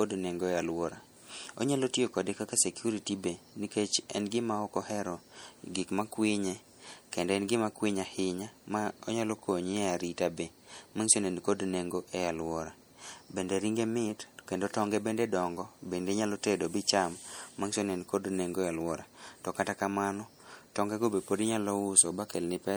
kod nengo e aluora, wanyalotiyo kode kaka security be nikech en gima okohero gikmakwinye , kendo en gimakwiny ahinya ma onyalokonyi e arita be manyiso ni en kod nengo e aluora, bende ringe mit kendo tonge bende dongo bende inyalotedo ba icham manyiso ni en kod nengo e aluora, to kata kamano tonge go be podi inyalouso bakelni